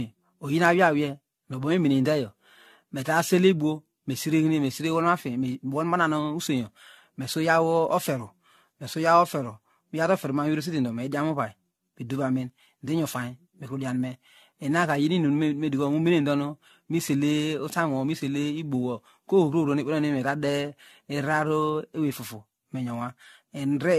oyini awuye awuye ndo ubo me meneindago metaseleibuo mesirehine mesire wolmuafin mewolmubamanu usweingo nusu yaw oferu miyawtu oferu suyaw oferu miyawtu oferu muresete do meyidian urey mediuvamin do inyofayn idiamun inaka iyinuinumuru umenendonu miseley itauynwo miseley ibuowo ku ohovrohovro ewey etade iraru eweyfufu menyonwa